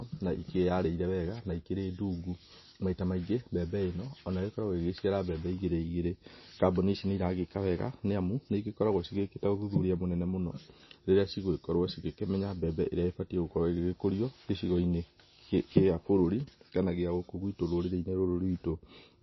na ĩkĩyarĩrire wega na ĩkĩrĩ ndũngũ na maĩta maĩngĩ mbembe ĩno ona ĩgĩkoragwo ĩgĩgĩcira mbembe igĩrĩ igĩrĩ kambũni icĩ nĩ ĩragĩka wega nĩ amũ nĩ igĩgĩkoragwo ciĩkĩtae ũthũthũria mũnene mũno rĩrĩa cigũgĩkorwo cĩgĩkĩmenya mbembe ĩrĩa ĩbatiĩ ĩgĩkorwo ĩgĩkũrio gĩcĩgo inĩ gĩa bũrũri kana gĩa gũkũ rũrĩrĩ inĩ rũrũ rwĩtũ